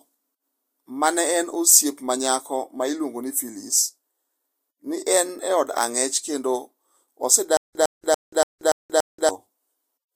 ma neen osiepne ma nyako ma iluongo ni Phylis, ni e od ang’ech kendo osedagi